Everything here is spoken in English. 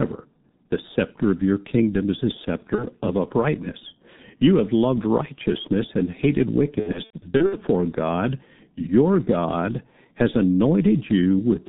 ever. The scepter of your kingdom is a scepter of uprightness. You have loved righteousness and hated wickedness. Therefore, God, your God, has anointed you with